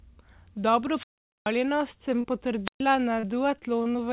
Dobro pripravljenost sem potrdila na duatlonu